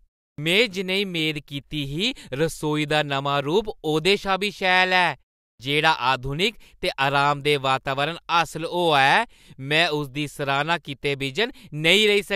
में जनेही मेद कीती ही रसोई दा नमां रूप ओह्दे शा मता शैल ऐ; जेह्‌ड़ा आधुनिक ते आरामदेह् वातावरण हासल होआ ऐ में उसदी सराह्‌ना कीते बिजन नेईं रेही